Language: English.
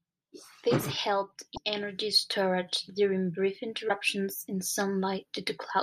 This helped in energy storage during brief interruptions in sunlight due to